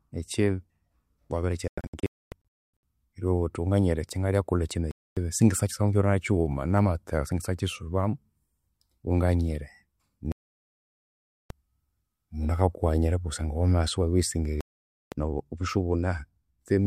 ekyibi, wabirikyilhangira. Neru iwabugha ghuthi ghunganyire ekyangalyakolha kyino ekyibi singendisasakyisubamu ekyiro nakyighuma namatsira singendisasa kyisubamu, ghunganyire. omundu akakughanyira kusangwa wamasa iwabiriyisengerezya obusu ibunatsemire,